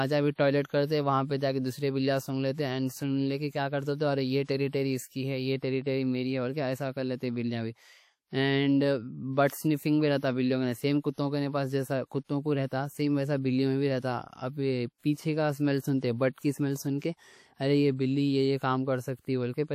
جہاں ٹائلٹ کرتی، وہاں پہ جا کے دوسری بلیاں سن لیتے کہ کیا کرتے۔ یہ ٹیرِٹری اس کی ہے، یہ ٹیرِٹری میری ہے۔ بٹ سنفنگ بھی رہتا، بلیوں کے لیے سیم کتّوں میں جیسا بلیوں میں بھی رہتا۔ سمیل سن کے بلی یہ کام کر سکتی بولتے،